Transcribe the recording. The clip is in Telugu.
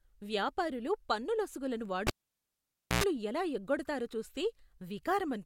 వ్యాపారులు పన్నులొసుగులను వాడుకొని ఎలా ఎగ్గొడతారో చూస్తే వికారం